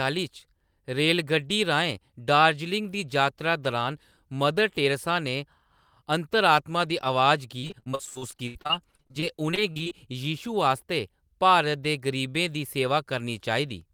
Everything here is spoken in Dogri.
छेआली च, रेलगड्डी राहें दार्जिलिंग दी जातरा दरान, मदर टेरेसा ने अंतरात्मा दी आवाज गी मसूस कीता जे उʼनें गी यीशु आस्तै भारत दे गरीबें दी सेवा करनी चाहिदी।